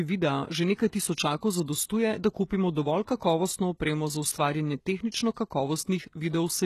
videa že nekaj tisočakov zadostuje, da kupimo dovolj kakovostno opremo za ustvarjanje tehnično kakovostnih videovsebin.